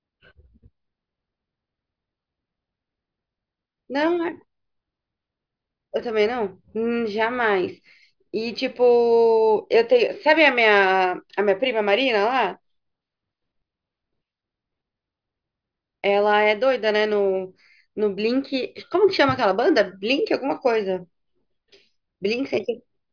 não, é- eu também não. Hum, jamais. E, tipo, eu tenho. Sabe a minha, a minha prima Marina lá? Ela é doida, né? No, no Blink. Como que chama aquela banda? Blink alguma coisa. Blink 180.